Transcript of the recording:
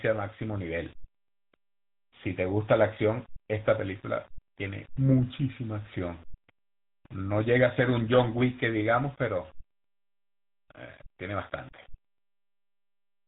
a máximo nivel. Si te gusta la acción, esta película tiene muchísima acción. No llega a ser un John Wick que digamos, pero eh, tiene bastante.